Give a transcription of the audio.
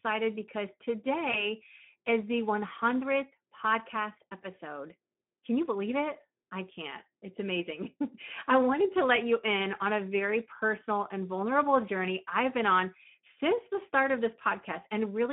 excited because today is the 100th podcast episode. Can you believe it? I can't. It's amazing. I wanted to let you in on a very personal and vulnerable journey I've been on since the start of this podcast and really